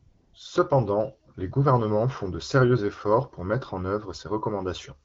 Cependant, les gouvernements font de sérieux efforts pour mettre en œuvre ces recommandations.